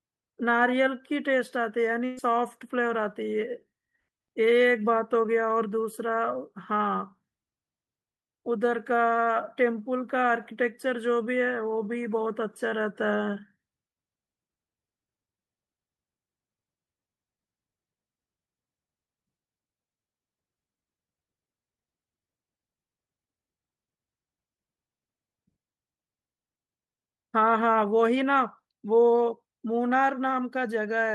नारियल की टेस्ट आती है यानी सॉफ्ट फ्लेवर आती है ये एक बात हो गया और दूसरा हाँ उधर का टेम्पल का आर्किटेक्चर जो भी है वो भी बहुत अच्छा रहता है हाँ हाँ वो ही ना वो मूनार नाम का जगह है